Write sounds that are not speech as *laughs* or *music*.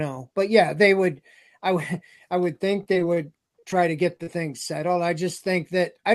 know. But yeah, they would I would *laughs* I would think they would try to get the thing settled. I just think that I